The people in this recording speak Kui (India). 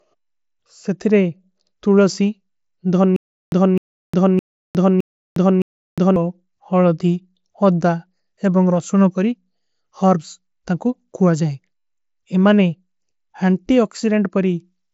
ସେଥିରେ ତୁଲସୀ, ଧନ୍ଯା, ହଲଦୀ ହଦ୍ଧା ଏବଂଗ ରସୁନୋଂ ପରୀ ହର୍ବ୍ସ ତକୂ କୂଆ ଜାଏ। ଏମାନେ ଅଂଟୀ ଓକ୍ସିରେଂଡ ପରୀ